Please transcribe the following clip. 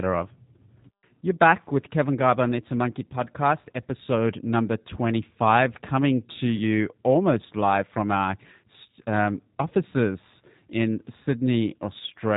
Fedorov. You're back with Kevin Garber on It's a Monkey podcast, episode number 25, coming to you almost live from our um, offices in Sydney, Australia.